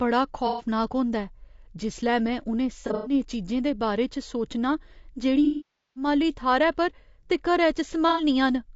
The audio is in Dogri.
बड़ा खौफनाक होंदा ऐ जिसलै में उ'नें सभनें चीजें दे बारे च सोचनां जेह्ड़ियां आह्‌ली थाह्‌रै पर ते घरै च सम्हालनियां न।